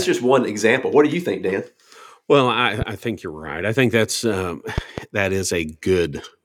just one example. What do you think, Dan? Well, I, I think you're right. I think that's um, that is a good